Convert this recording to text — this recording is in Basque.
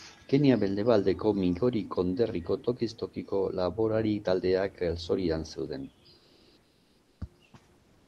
Kenya mendebaldeko Migori konderriko tokiz tokiko laborari taldeak galtzorian zeuden.